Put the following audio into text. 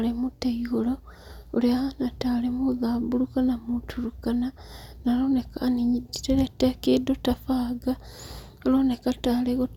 arĩ mũtĩ igũrũ ũrĩa ahana ta mũthaburu kana mũtrukana na aroneka anyitĩte kĩndũ ta banga, aroneka tarĩ